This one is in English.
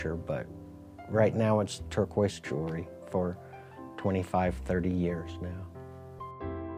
but right now it's turquoise jewelry for 25, 30 years now.